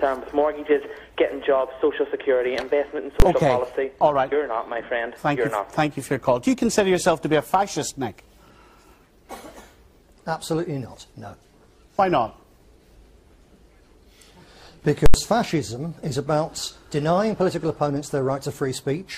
concerned with mortgages, getting jobs, social security, investment in social okay. policy. All right. You're not, my friend. Thank you're you not. Thank you for your call. Do you consider yourself to be a fascist, Nick? Absolutely not, no. Why not? Because fascism is about denying political opponents their right to free speech,